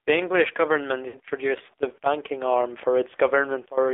The English government introduced the banking arm for its government-oriented